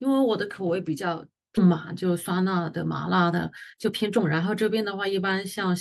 因为我的口味比较嘛，就酸辣的、麻辣的就偏重。然后这边的话，一般像